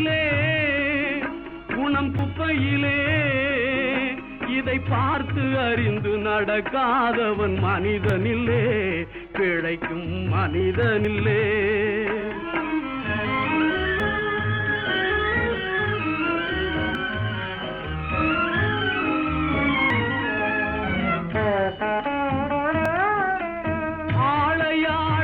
குணம் குப்பையிலே இதை பார்த்து அறிந்து நடக்காதவன் மனிதனில்லே பிழைக்கும் மனிதனில்லே Thank you.